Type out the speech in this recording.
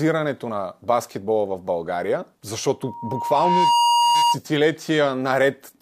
на баскетбола в България, защото буквално десетилетия наред